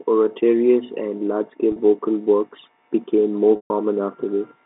oratorios and large-scale vocal works became more common after this.